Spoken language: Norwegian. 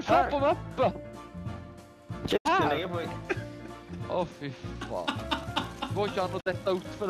se på mappet. Kjeften ligger på meg. Å, fy faen. Går ikke an å dette utfor